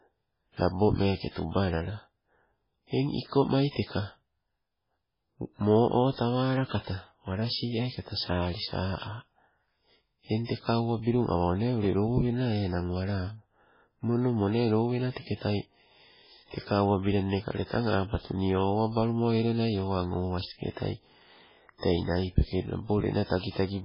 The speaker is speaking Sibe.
labo meeke tubalala. Eng ikomai teka, mo o tawala kata walasiai kata sali saa'a eng teka owabilun awa one ule lowena enang walama. Mono mo ne lowena teketai, teka oawbila nneka ule tang apatu ni owabalumo, elo nai oan owas teketai tei naipeke, nabolena tagitagi